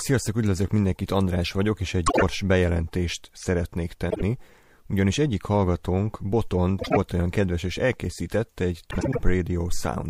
sziasztok, üdvözlök mindenkit, András vagyok, és egy gyors bejelentést szeretnék tenni. Ugyanis egyik hallgatónk, Botond, volt olyan kedves, és elkészített egy TuneUp Radio